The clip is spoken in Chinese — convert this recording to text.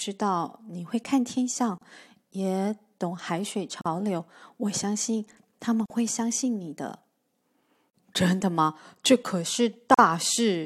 知道你会看天象，也懂海水潮流，我相信。”他们会相信你的，真的吗？这可是大事。